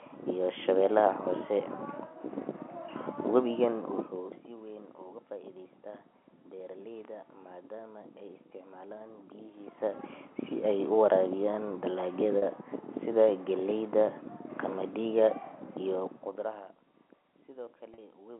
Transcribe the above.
iyo Shabeellaha Hoose. Wabigan wuxuu si weyn uga faa’iideystaa beeraleyda, maadaama ay isticmaalaan biyihiisa si ay u waraabiyaan dalagyada sida galleyda, qamadiga iyo khudradaha. Sidoo kale,